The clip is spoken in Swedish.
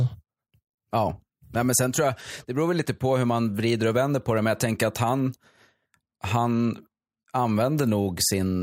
Ja, Nej, men sen tror jag, det beror väl lite på hur man vrider och vänder på det, men jag tänker att han, han använder nog sin,